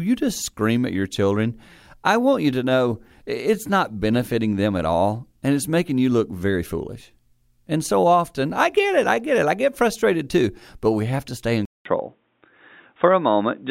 you just scream at your children, I want you to know it's not benefiting them at all and it's making you look very foolish. And so often, I get it, I get it, I get frustrated too, but we have to stay in control. For a moment,